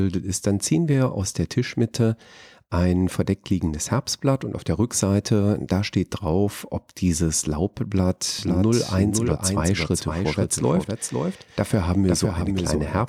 ist, dann ziehen wir aus der Tischmitte ein verdeckt liegendes Herbstblatt und auf der Rückseite, da steht drauf, ob dieses Laubblatt 0, 1 oder 2 Schritte vorwärts läuft. Dafür haben wir so eine kleine